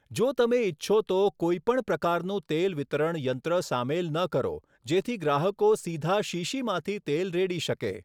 જો તમે ઇચ્છો તો, કોઇપણ પ્રકારનું તેલ વિતરણ યંત્ર સામેલ ન કરો જેથી ગ્રાહકો સીધા શીશીમાંથી તેલ રેડી શકે.